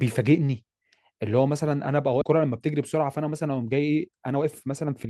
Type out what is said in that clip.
بيفاجئني اللي هو مثلا انا ابقى واقف الكرة لما بتجري بسرعة فانا مثلا اقوم جاي ايه انا واقف مثلا في